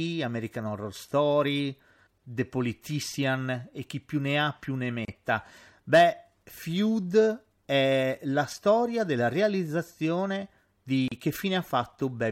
American Horror Story, The Politician e chi più ne ha più ne metta. Beh, Feud è la storia della realizzazione di che fine ha fatto Baby